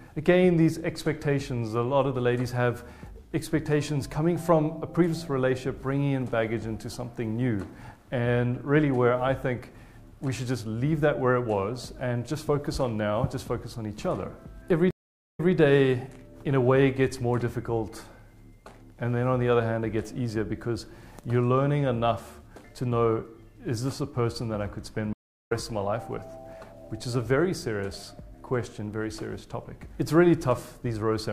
again, these expectations a lot of the ladies have expectations coming from a previous relationship, bringing in baggage into something new. And really, where I think we should just leave that where it was and just focus on now, just focus on each other. Every day, in a way, gets more difficult. And then on the other hand, it gets easier because you're learning enough to know is this a person that I could spend rest of my life with? Which is a very serious question, very serious topic. It's really tough, these rose